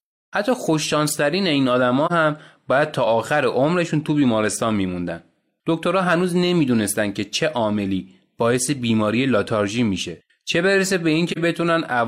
حتی خوششانسترین این آدما هم باید تا آخر عمرشون تو بیمارستان میموندن. دکترها هنوز نمیدونستن که چه عاملی باعث بیماری لاتارژی میشه چه برسه به اینکه بتونن